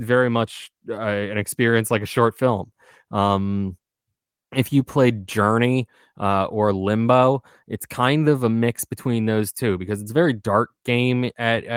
very much uh, an experience like a short film. Um, if you played Journey uh, or Limbo, it's kind of a mix between those two because it's a very dark game at,